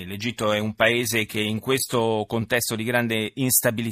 L'Egitto è un paese che in questo contesto di grande instabilità